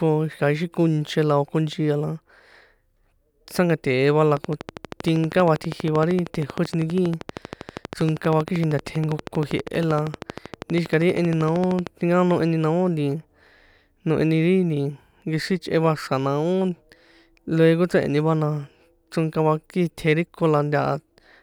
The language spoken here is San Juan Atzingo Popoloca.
xika ixí konche la o̱ konchi̱a la tjsankate̱e va la ko tinká va tjiji va ri tjejochoni kii chronka va kixin nta tjen jnko ko jie̱he, la ri xika ri jeheni na ó tinkaonoheni na ó nti noheni ri nti nkexrí chꞌe va ixra̱ na ó luego chréhe̱ni va na, chrónka va kii tjen ri ko la ntaha